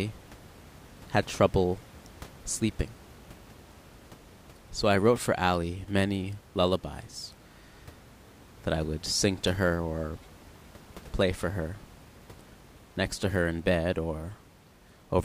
had trouble sleeping. So I wrote for Allie many lullabies that I would sing to her or play for her next to her in bed or over